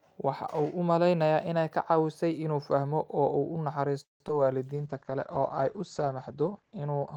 Waxa uu u malaynayaa inay ka caawisay inuu fahmo oo uu u naxariisto waalidiinta kale oo ay u saamaxdo inuu